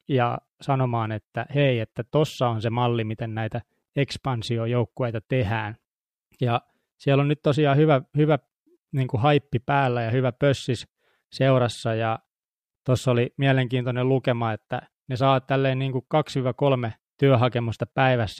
ja sanomaan, että hei, että tossa on se malli, miten näitä ekspansiojoukkueita tehdään. Ja siellä on nyt tosiaan hyvä, hyvä niin kuin haippi päällä ja hyvä pössis seurassa ja tuossa oli mielenkiintoinen lukema, että ne saa tälleen niin kuin 2-3 työhakemusta päivässä